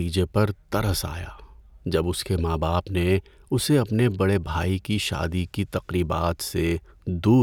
بھتیجے پر ترس آیا جب اس کے ماں باپ نے اسے اپنے بڑے بھائی کی شادی کی تقریبات سے دور